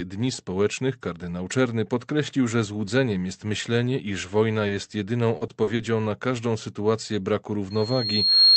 Dni Społecznych kardynał Czerny podkreślił, że złudzeniem jest myślenie, iż wojna jest jedyną odpowiedzią na każdą sytuację braku równowagi,